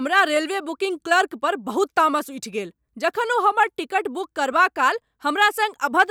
हमरा railway booking clerk पर बहुत तामस उठि गेल जखन ओ हमर टिकट बुक करबाकाल हमरा संग अभद्र